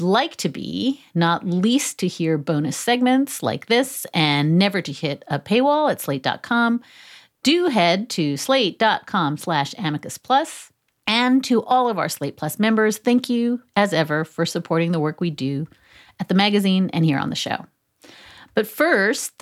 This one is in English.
like to be, not least to hear bonus segments like this and never to hit a paywall at slate.com, do head to slate.com slash amicus plus. And to all of our Slate Plus members, thank you as ever for supporting the work we do at the magazine and here on the show. But first,